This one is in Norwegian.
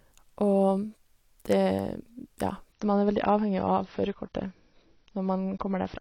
Og, det er ja, så man er veldig avhengig av å ha førerkortet når man kommer derfra.